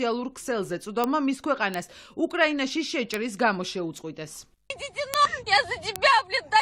სოციალურ ქსელზე წვდომა მის ქვეყანას უკრაინაში შეჭრის გამო შეუწყვიტეს.